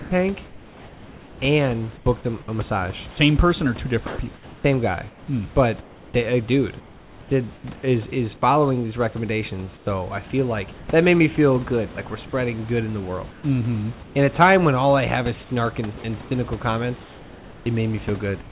tank and booked a, a massage. Same person or two different people? Same guy, mm. but they, a dude did is is following these recommendations. So I feel like that made me feel good, like we're spreading good in the world. Mm-hmm. In a time when all I have is snark and, and cynical comments, it made me feel good to